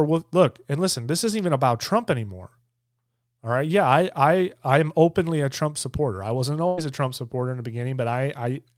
are look and listen. This isn't even about Trump anymore. All right. Yeah, I I I am openly a Trump supporter. I wasn't always a Trump supporter in the beginning, but I I